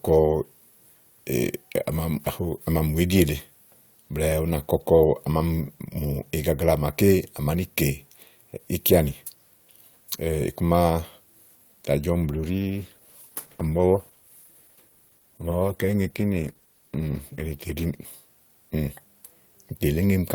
ama mù íɖì. èle blɛ̀ɛ u na kɔkɔ a ma mù igagla màaké à màá ni kè ìkeanì iku ma tà jɔ̀ɔmi blù ɖí àmɔ̀wɔ, kayi ìí ŋe kínì ènì tè ɖìmiì ù tè yilì èyemì ká